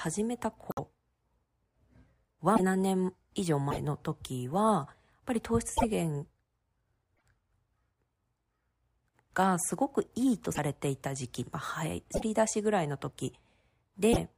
始めた頃は、何年以上前の時は、やっぱり糖質制限がすごくいいとされていた時期、まあ、走り出しぐらいの時で、